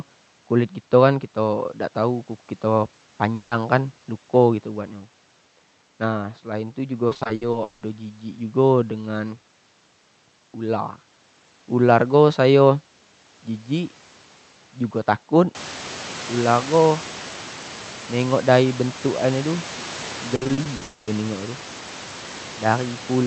kulit kito kan kito dak tau kuku kito panjang kan, luko gitu buat nyo, nah selain tu jugo sayo ado jijik jugo dnegan ular, ular ko ular ko sayo jijik jugo takut ular ko nengok dari bentuk an tu geli nengok nyo tu dari kulit